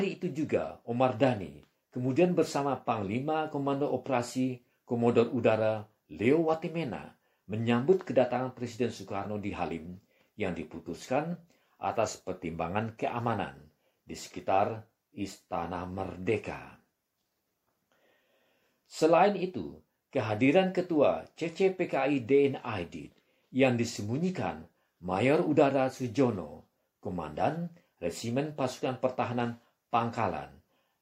hari itu juga, Omar Dhani kemudian bersama Panglima Komando Operasi Komodor Udara Leo Watimena menyambut kedatangan Presiden Soekarno di Halim yang diputuskan atas pertimbangan keamanan di sekitar Istana Merdeka. Selain itu, kehadiran Ketua CCPKI Aidit yang disembunyikan Mayor Udara Sujono, Komandan Resimen Pasukan Pertahanan Pangkalan,